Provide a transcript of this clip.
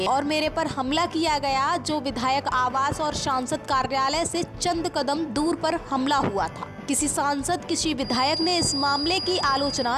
और मेरे पर हमला किया गया जो विधायक आवास और सांसद कार्यालय से चंद कदम दूर पर हमला हुआ था किसी सांसद किसी विधायक ने इस मामले की आलोचना